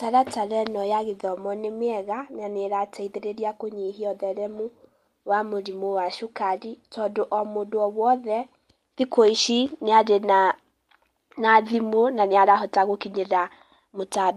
ĩno ya gĩthomo nĩ mĩega, na nĩ ĩrateithĩrĩria kũnyihia ũtheremu wa mũrimũ wa cukari tondũ o mũndũ o wothe thikũ ici nĩ arĩ na thimũ, na nĩ arahota gũkinyĩra mũtandao,